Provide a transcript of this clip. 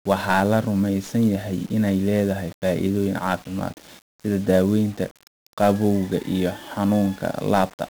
waxaa la rumeysan yahay inay leedahay faa’iido caafimaad sida daweynta qabowga iyo xanuunka laabta.